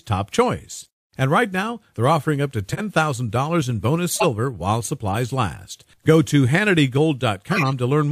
top choice. And right now, they're offering up to $10,000 in bonus silver while supplies last. Go to HannityGold.com to learn